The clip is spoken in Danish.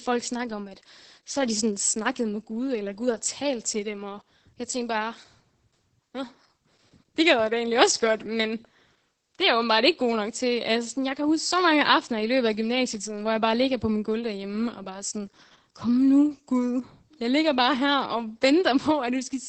folk snakke om, at så er de sådan snakket med Gud, eller Gud har talt til dem, og jeg tænkte bare, det gør jeg da egentlig også godt, men det er åbenbart ikke god nok til. Altså, sådan, jeg kan huske så mange aftener i løbet af gymnasietiden, hvor jeg bare ligger på min gulv derhjemme, og bare sådan, kom nu Gud, jeg ligger bare her og venter på, at du skal